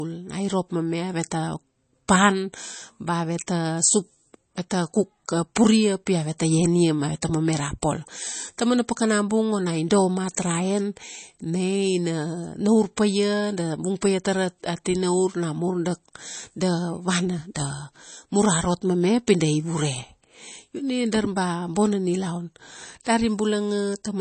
Na irop mame, aveta pan ba aveta sup, aveta cook, a puria pi aveta ian ia ma aveta mome ra polo. Tamana pakana bung ona i do mat ra en, na ina naur paia da vung paia tara, a tinaur namur da, da vana da mur ra rot mame pi da ivure. Na dar ba bona nilaun. Dari bulanga ta